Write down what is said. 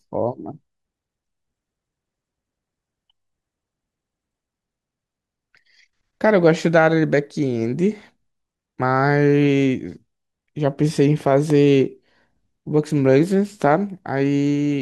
forma. Cara, eu gosto da área de back-end, mas Já pensei em fazer Bugs N' Blazers, sabe? Aí.